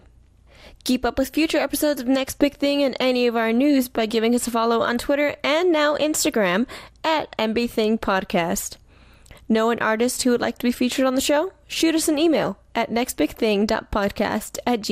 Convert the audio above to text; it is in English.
Keep up with future episodes of Next Big Thing and any of our news by giving us a follow on Twitter and now Instagram at nbthingpodcast. Know an artist who would like to be featured on the show? Shoot us an email at nextbigthing.podcast at